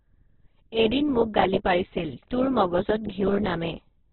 এদিন মোক গালি পাৰিছিল তোৰ মগজত ঘিঁউৰ নামে